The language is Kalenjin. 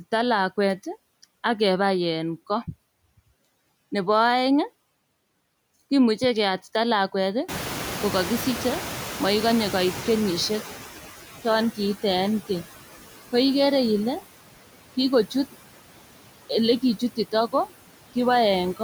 lakwet akebai eng kot nebo oeng kimuchei keyatita lakwet kokakisichei makikonye koit kenyishek chon kiiten keny ko ikere ile kikohit elekichutito ko kiboe eng ko